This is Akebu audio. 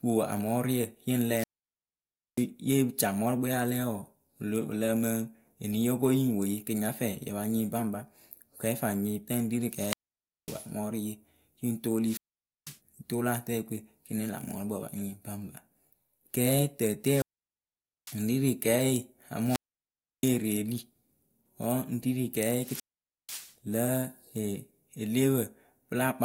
wo amɔɔrɩyǝ yɨ ŋ yɨ ye caŋ mɔɔrʊkpɨe ya lɛɛ wɔɔ, wɨ lo, wɨ lǝǝmɨ enii yóo ko yɨ ŋ wo yɨ kɨ yɨ nya fɛɛ yɨ pa nyɩŋ baŋba, kɛɛfaŋceŋceŋtǝǝ ŋ rii rɨ amɔɔrɩye. Yɨ ŋ toolii yɨ ŋ toolu atɛɛkɨwe kini lǎ mɔɔrʊkpǝ wɨ pa nyɩŋ baŋba. Kɛɛtǝtǝǝ ŋ rii rɨ kɛɛye reeli Wǝ́ ŋ rii rɨ kɛɛye lǝ̌ ee eleepǝ pɨ láa